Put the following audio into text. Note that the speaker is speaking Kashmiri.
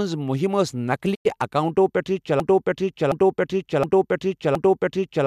ہنٛز مُہِم ٲس نقلی اَکاوُنٹو پیٚٹھٕ چَلاونہٕ